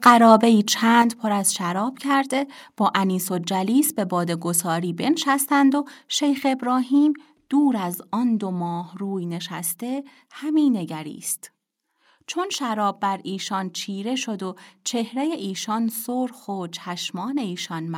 قرابه ای چند پر از شراب کرده با انیس و جلیس به باد گساری بنشستند و شیخ ابراهیم دور از آن دو ماه روی نشسته همین نگریست. چون شراب بر ایشان چیره شد و چهره ایشان سرخ و چشمان ایشان